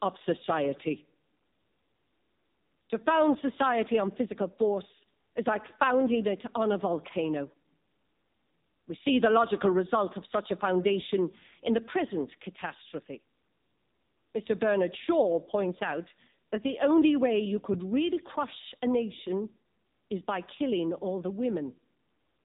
of society. To found society on physical force is like founding it on a volcano. We see the logical result of such a foundation in the present catastrophe. Mr. Bernard Shaw points out that the only way you could really crush a nation is by killing all the women